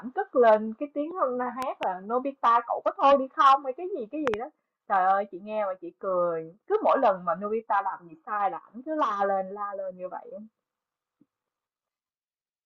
ảnh cất lên cái tiếng hát là Nobita cậu có thôi đi không hay cái gì cái gì đó trời ơi chị nghe mà chị cười cứ mỗi lần mà Nobita làm gì sai là ảnh cứ la lên la lên như vậy